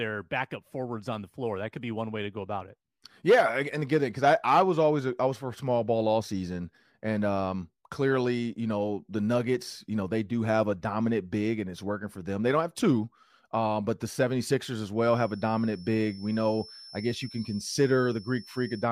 their backup forwards on the floor. That could be one way to go about it. Yeah, and get it because I, I was always I was for small ball all season, and um, clearly you know the Nuggets you know they do have a dominant big and it's working for them. They don't have two, um, but the 76ers as well have a dominant big. We know I guess you can consider the Greek Freak a